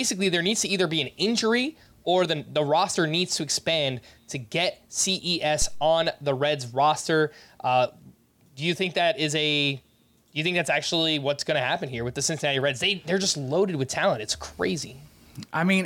basically there needs to either be an injury or the, the roster needs to expand to get CES on the Reds roster. Uh, do you think that is a do you think that's actually what's going to happen here with the Cincinnati Reds? They they're just loaded with talent. It's crazy. I mean,